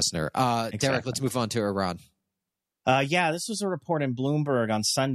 Bessner. Uh, exactly. Derek, let's move on to Iran. Uh, yeah, this was a report in Bloomberg on Sunday